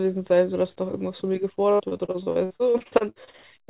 anwesend sein, sodass doch irgendwas von mir gefordert wird oder so, weißt du? Und dann